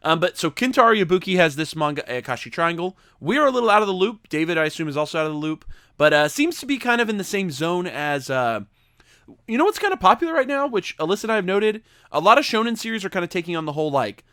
Um, but so Kintaro Yabuki has this manga, uh, Ayakashi Triangle. We are a little out of the loop. David, I assume, is also out of the loop, but uh, seems to be kind of in the same zone as uh, you know what's kind of popular right now, which Alyssa and I have noted? A lot of shonen series are kind of taking on the whole, like,